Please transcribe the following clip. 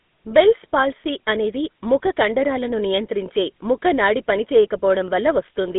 Bells palsy అనేది ముఖ కండరాలను నియంత్రించే ముఖ నాడి పనిచేయకపోవడం వల్ల వస్తుంది.